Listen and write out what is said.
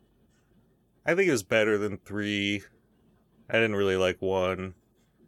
I think it was better than three. I didn't really like one,